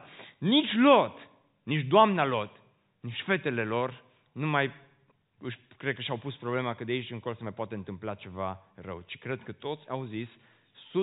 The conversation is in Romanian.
nici Lot, nici doamna Lot, nici fetele lor nu mai își, cred că și-au pus problema că de aici încolo se mai poate întâmpla ceva rău, ci cred că toți au zis